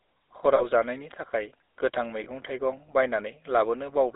हराव जानायनि थाखाय गोथां मैगं-थाइगं बायनानै लाबोनो बावब्ला,